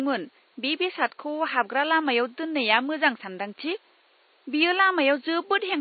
बे बेसादखौ हाबग्रा लामायाव दोननाया मोजां सानदांथि? बेयो लामायाव जोबोद